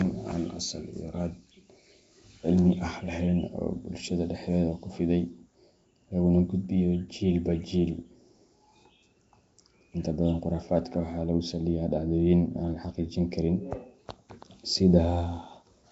aan sal iyo raad cilmi ah lahayn oo bulshada dhexdeeda ku fiday, laguna gudbiyo jiilba jiil. Inta badan khuraafaadka waxaa lagu saliyaa dhacdooyin aan la xaqiijin karin, sida